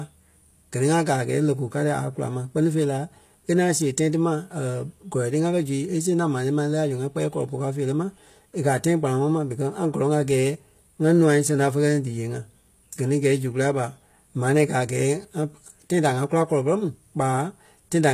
Gɛ ni ŋá gaa a gɛɛ lɔki kaa ti a kula ma kpɛ́ni fêi la e ŋaŋ siɣe tãi ti ma kɔlɔi ti ŋá kɛ́ zui e siɣe ŋaŋ maa tãi ti ma e lɛ́ɛ la zui ŋa kpɛɛ kɔlɔ puu káo feerɛ ma e kɛ̀ a tãi kpanaŋɔɔ ma because ŋa gɔlɔŋ a gɛɛ ŋa nûa sɛŋ ta fé kɛ ni díyee-ŋa. Gɛ ni gɛi zu kulâi ɓa maa nɛ̃ɛ ka a gɛɛ ŋa tãi da ŋá kula kɔlɔ pɔrɔŋ mu kpáa tãi da